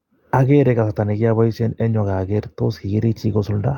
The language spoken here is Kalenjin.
Akere kasarta nikioboisien en yuu ak aker tos kikirikyi kosulda.